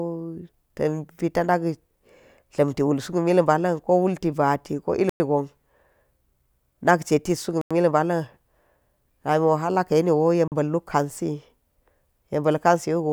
tam pito nak dlamti wul suk mil bala̱n ka wulti bati ko ilgon nak jetit suk mil mbalin namiwo hal a ka̱ yeni wo yeba̱l la̱k kansi yeba̱l kansi wugo